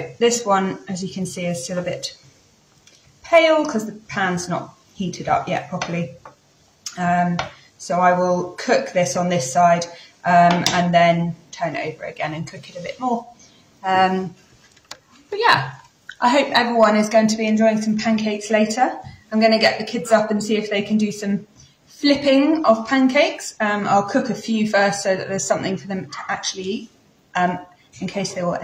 this one, as you can see, is still a bit pale because the pan's not heated up yet properly. Um, so I will cook this on this side um, and then turn it over again and cook it a bit more. Um, but yeah, I hope everyone is going to be enjoying some pancakes later. I'm going to get the kids up and see if they can do some flipping of pancakes. Um, I'll cook a few first so that there's something for them to actually eat um, in case they will